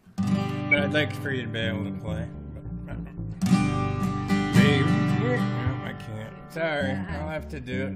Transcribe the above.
But I'd like for you to be able to play. I can't. Sorry, I'll have to do it.